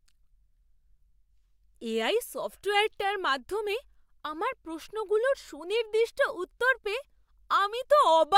AI সফ্টওয়্যারটার মাধ্যমে আমার প্রশ্নগুলোর সুনির্দিষ্ট উত্তর পেয়ে আমি তো